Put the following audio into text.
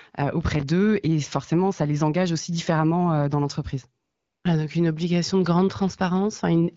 auprès d'eux. Et forcément, ça les engage aussi différemment dans l'entreprise. Ah, donc une obligation de grande transparence, et